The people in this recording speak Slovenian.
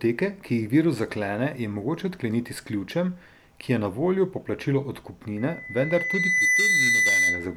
Datoteke, ki jih virus zaklene, je mogoče odkleniti s ključem, ki je na voljo po plačilu odkupnine, vendar tudi pri tem ni nobenega